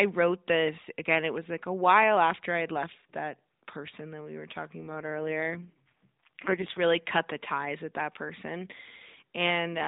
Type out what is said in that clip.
wrote this again it was like a while after i'd left that person that we were talking about earlier or just really cut the ties with that person and